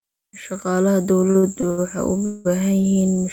Shaqaalaha dawladdu waxay u baahan yihiin